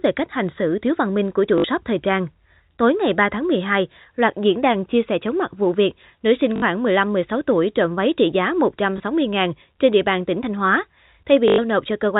về cách hành xử thiếu văn minh của chủ shop thời trang. Tối ngày 3 tháng 12, loạt diễn đàn chia sẻ chống mặt vụ việc nữ sinh khoảng 15-16 tuổi trộm váy trị giá 160.000 trên địa bàn tỉnh Thanh Hóa. Thay vì giao nộp cho cơ quan